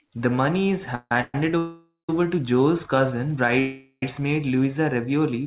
The "money" is handed over to Joey's cousin, bridesmaid Louisa Ravioli,